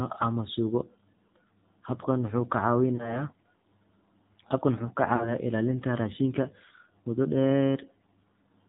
amah sugo, habkaan wuxu kacawinaya ilalinta rashinka mudo der